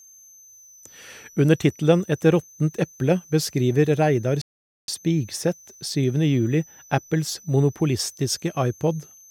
Under tittelen "Et råttent eple" beskriver Reidar Spigseth 7. juli Apples monopolistiske iPod-